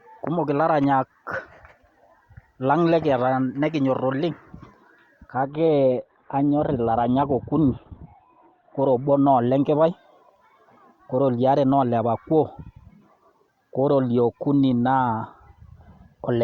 kumok, ilaranyak lang' lekiata nekinyor oleng' kake kanyor ilaranyak okuni, ore obo naa ole nkipai ore oliare naa ole pakuo ore oliokuni naa ole